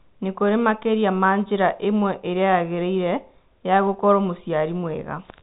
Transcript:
nĩ kũrĩ makĩria ma njĩra ĩmwe 'ĩrĩa yagĩrĩire' ya gũkorũo mũciari mwega.